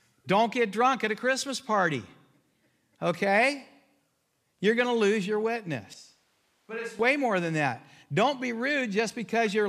don't get drunk at a Christmas party, okay? You're going to lose your witness. But it's way more than that. Don't be rude just because you're